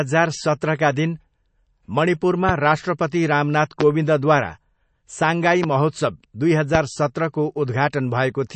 हजार सत्रका दिन मणिपुरमा राष्ट्रपति रामनाथ कोविन्दद्वारा साङ्गाई महोत्सव दुई हजार सत्रको उद्घाटन भएको